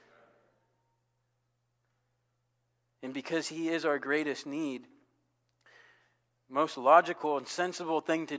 And because he is our greatest need, most logical and sensible thing to